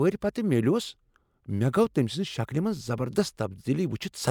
وری پتہٕ میوُلٗس مےٚ گوٚو تمہِ سٕنٛزِ شکلہ منٛز زبردست تبدیلی وُچھِتھ